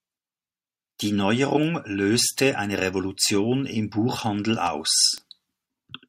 Die Neuerung löste eine Revolution im Buchhandel aus.